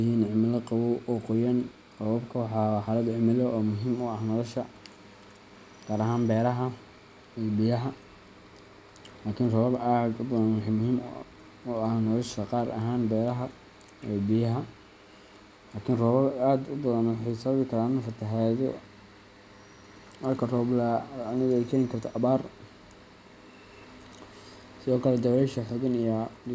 leeyihiin cimilo qabow oo qoyan. Roobabku waa xaalad cimilo oo muhiim u ah nolosha, gaar ahaan beeraha iyo biyaha, laakiin roobab aad u badan waxay sababi karaan fatahaado, halka roob la’aanina ay keeni karto abaar. Sidoo kale, dabaysha xooggan iyo